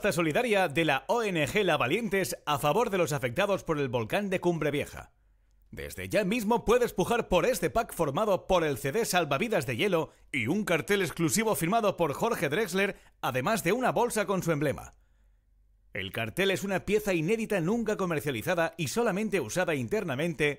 solidaria de la ONG La Valientes a favor de los afectados por el volcán de Cumbre Vieja. Desde ya mismo puedes pujar por este pack formado por el CD Salvavidas de Hielo y un cartel exclusivo firmado por Jorge Drexler, además de una bolsa con su emblema. El cartel es una pieza inédita nunca comercializada y solamente usada internamente